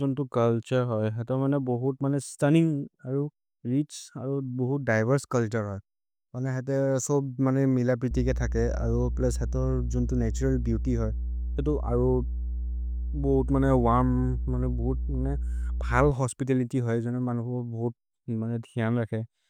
जुन्तो चुल्तुरे होइ, हेतो बहुत् स्तुन्निन्ग्, रिछ्, बहुत् दिवेर्से चुल्तुरे होइ। मने हेतो सो मिल प्रिति के थके, प्लुस् हेतो जुन्तो नतुरल् बेऔत्य् होइ। हेतो अरो बहुत् वर्म्, बहुत् फाल् होस्पितलित्य् होइ, जोनो मनुभो बहुत् धियन् रखे।